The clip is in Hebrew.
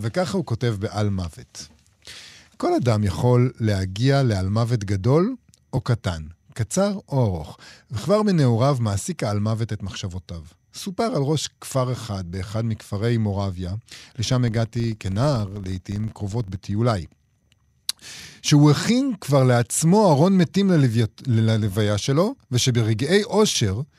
וככה הוא כותב בעל מוות. כל אדם יכול להגיע לעל מוות גדול או קטן, קצר או ארוך, וכבר מנעוריו מעסיק העל מוות את מחשבותיו. סופר על ראש כפר אחד באחד מכפרי מורביה, לשם הגעתי כנער לעתים קרובות בטיוליי. שהוא הכין כבר לעצמו ארון מתים ללוויה שלו, ושברגעי אושר,